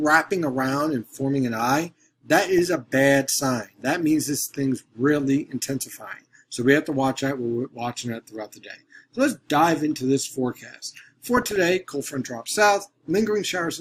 wrapping around and forming an eye, that is a bad sign. That means this thing's really intensifying. So we have to watch out. We're watching that throughout the day. So let's dive into this forecast. For today, cold front drops south, lingering showers